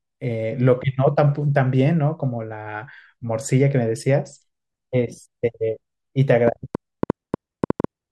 Eh, lo que no tan, pu- tan bien, ¿no? Como la morcilla que me decías. Este, y te agradezco.